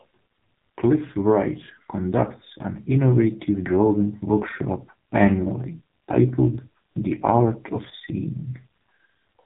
Cliff Wright conducts an innovative drawing workshop annually, titled "The Art of Seeing".